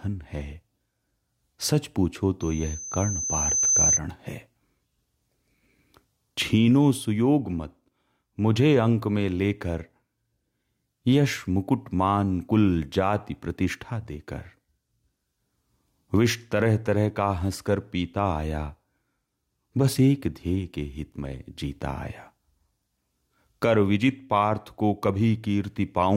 है सच पूछो तो यह कर्ण पार्थ का रण है छीनो सुयोग मत मुझे अंक में लेकर यश मुकुट मान कुल जाति प्रतिष्ठा देकर विष तरह तरह का हंसकर पीता आया बस एक ध्येय के हित में जीता आया कर विजित पार्थ को कभी कीर्ति